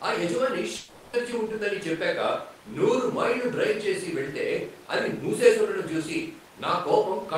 ఆ యజమాని తెరిచి ఉంటుందని చెప్పాక నూరు మైళ్ళు డ్రైవ్ చేసి వెళ్తేఅది మూసేసుండడం చూసి నా కోపం